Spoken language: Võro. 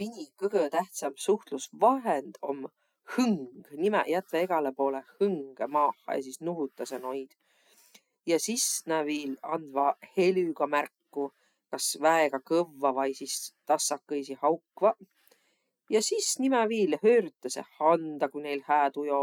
Pini kõgõ tähtsämb suhtlusvahend om hõng, nimäq jätväq egäle poolõ hõngõ maaha ja sis nuhutasõq noid. Ja sis nä viil andvaq helügaq märku kas väega kõvva vai sis tassakõisi haukvaq. Ja sis nimäq viil höörütäseq handa ku näil hää tujo